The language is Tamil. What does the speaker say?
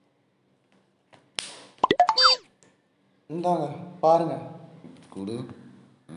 இந்தாங்க பாருங்க கொடு